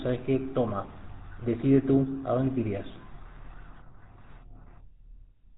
¿sabes qué? Toma, decide tú, ¿a dónde te irías?